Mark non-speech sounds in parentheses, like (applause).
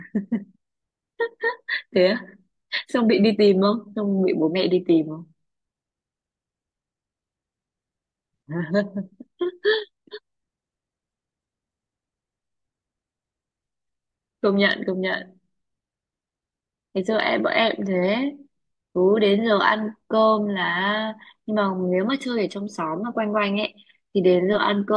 thế á? xong bị đi tìm không xong bị bố mẹ đi tìm không (laughs) công nhận công nhận thế giờ em bọn em cũng thế cứ đến giờ ăn cơm là nhưng mà nếu mà chơi ở trong xóm mà quanh quanh ấy thì đến giờ ăn